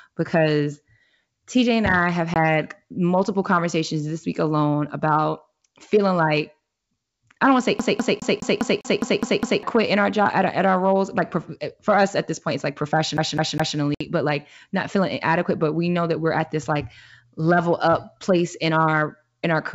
because TJ and I have had multiple conversations this week alone about feeling like I don't want to say inadequate in our job at, our, at our roles. Like prof- for us at this point, it's like professionally, but like not feeling inadequate. But we know that we're at this like level up place in our in our